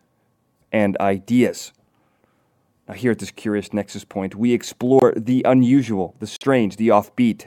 and ideas. Now, here at this Curious Nexus Point, we explore the unusual, the strange, the offbeat,